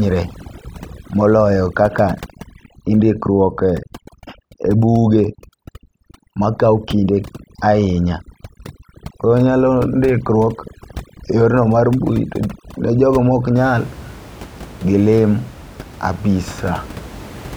moloyo kaka indikruok e e buge makawo kinde ahinya. Koro inyalo ndikruok e yor no mar mbui to ne jogo mok nyal gilim apisa.